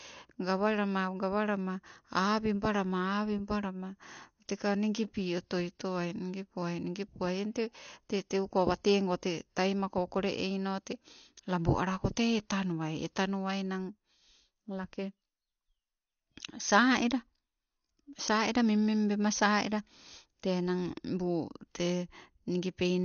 gawalama, gawalama awibala, awibalama teke nigipi otoitowai nigipuai. Nigipuai te tenko wataego taimako kole eino laboalako tee etanuwai, etanuwainang lakee saela, saela mingming bema saela, te enang buu te nigipei